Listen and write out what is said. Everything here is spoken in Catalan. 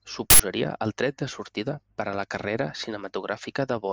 suposaria el tret de sortida per a la carrera cinematogràfica de